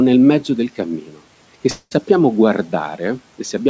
nel mezzo del cammino, che sappiamo guardare e se abbiamo